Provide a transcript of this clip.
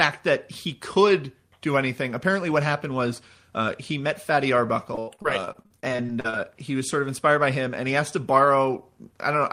fact that he could do anything. Apparently, what happened was uh, he met Fatty Arbuckle, right? Uh, and uh, he was sort of inspired by him, and he asked to borrow. I don't.